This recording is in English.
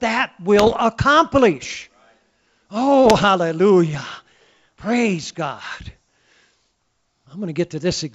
that will accomplish. Oh, hallelujah. Praise God. I'm going to get to this